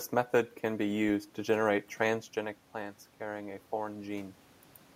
This method can be used to generate transgenic plants carrying a foreign gene.